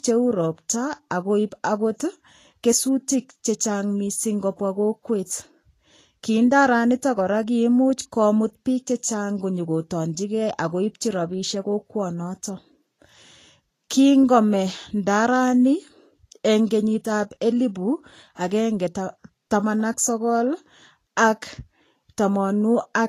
cheu ropta akoib akot kesutik chechang' mising' kobwa kokwet ki ndara nito kora ko koimuch komut biik chechang' konyikotonjikei akeibchi robishek kokwonoto kingome ndarani eng' kenyitab elibu agenge taman ak sogol ak tamanu ak